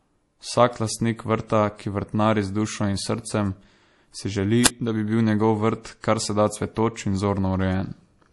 Vsak lastnik vrta, ki vrtnari z dušo in srcem, si želi, da bi bil njegov vrt kar se da cvetoč in vzorno urejen.